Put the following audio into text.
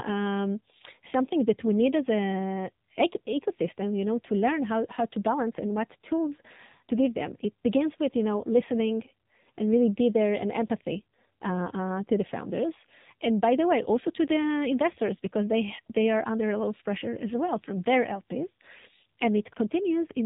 um, something that we need as a ecosystem you know to learn how, how to balance and what tools to give them it begins with you know listening and really be there and empathy uh, uh, to the founders, and by the way, also to the investors because they they are under a lot of pressure as well from their LPs, and it continues in